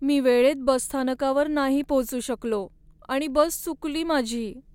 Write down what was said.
मी वेळेत बसस्थानकावर नाही पोहोचू शकलो आणि बस चुकली माझी.